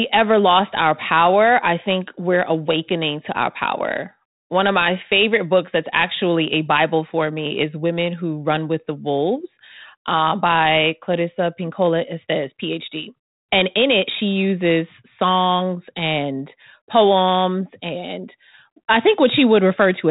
ever lost our power. I think we're awakening to our power. One of my favorite books that's actually a Bible for me is Women Who Run with the Wolves uh, by Clarissa Pinkola Estes, PhD. And in it, she uses songs and poems and I think what she would refer to